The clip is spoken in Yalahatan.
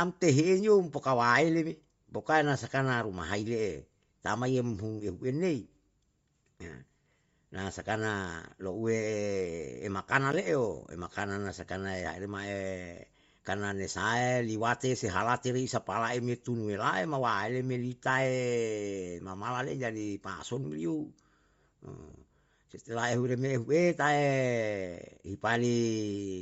tam tehe eiyo poka waele lepoakai na saka na ruma lai le'e, tamai yem pung yeu en ne, na saka nalouwe emakana le'eo, emakana le'e yo, makana na sakana karna lisahae liwate, sehalate risa palae me tunuwelae ma waele me litae mamala le'e jadi pason me yo. setelah ehure mehu'e ta'e, ipali